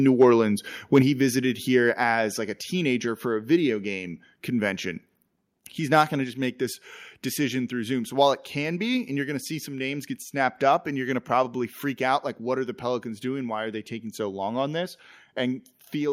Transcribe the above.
New Orleans when he visited here as like a teenager for a video game convention. He's not going to just make this decision through Zoom. So while it can be, and you're going to see some names get snapped up, and you're going to probably freak out like, what are the Pelicans doing? Why are they taking so long on this? And feel